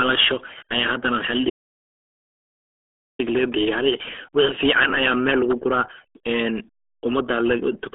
qalasho aya hadana maxa ladhihi egi laga bixiyo wixii fican aya mel lugu guraa een umada aa